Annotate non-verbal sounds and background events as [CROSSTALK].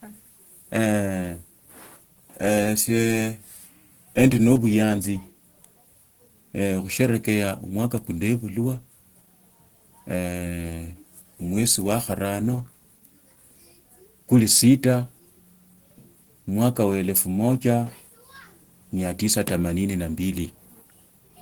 [HESITATION] [HESITATION] esie endi nobuyansi [HESITATION] khusherakea omwaka kwo ndaebulwa [HESITATION] omwesii wa kharano kuli sita mwaka wa elfu moja mia tisa themanini na mbili, [HESITATION]